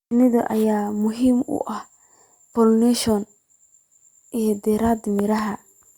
Shinnidu ayaa aad muhiim ugu ah pollination ee dhirta miraha.